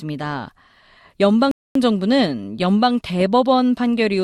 있습니다. 연방 정부는 연방 대법원 판결 이후